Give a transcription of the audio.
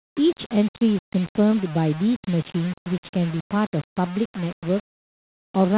each entry is confirmed by these machines which can be part of public networks or